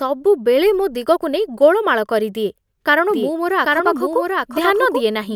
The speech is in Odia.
ସବୁବେଳେ ମୋ ଦିଗକୁ ନେଇ ଗୋଳମାଳ କରିଦିଏ, କାରଣ ମୁଁ ମୋର ଆଖପାଖକୁ ଧ୍ୟାନ ଦିଏ ନାହିଁ।